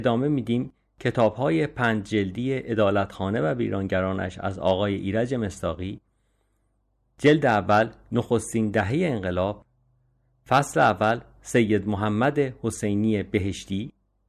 ادامه میدیم کتاب های پنج جلدی عدالتخانه و ویرانگرانش از آقای ایرج مستاقی جلد اول نخستین دهه انقلاب فصل اول سید محمد حسینی بهشتی